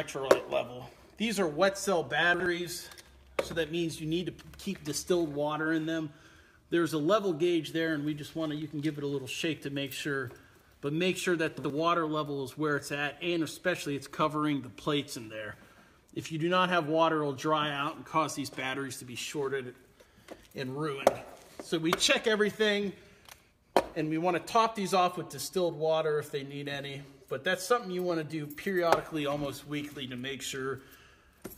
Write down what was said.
electrolyte level. These are wet cell batteries, so that means you need to keep distilled water in them. There's a level gauge there, and we just want to, you can give it a little shake to make sure, but make sure that the water level is where it's at, and especially it's covering the plates in there. If you do not have water, it'll dry out and cause these batteries to be shorted and ruined. So we check everything. And we want to top these off with distilled water if they need any. But that's something you want to do periodically, almost weekly, to make sure